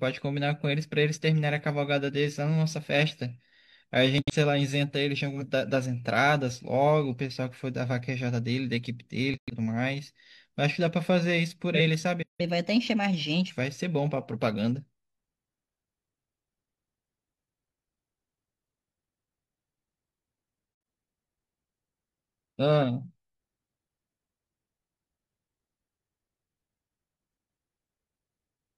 pode combinar com eles para eles terminarem a cavalgada deles lá na nossa festa. Aí a gente, sei lá, isenta eles de algum- da- das entradas logo, o pessoal que foi da vaquejada dele, da equipe dele e tudo mais. Eu acho que dá para fazer isso por eles, sabe? Vai até encher mais gente, vai ser bom para propaganda.